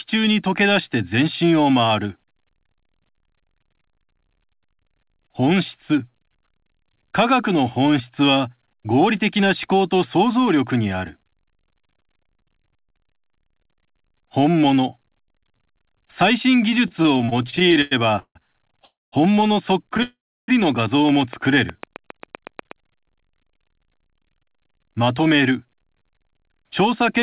中に溶け出して全身を回る。本質。科学の本質は合理的な思考と想像力にある。本物。最新技術を用いれば本物そっくりの画像も作れる。まとめる。調査結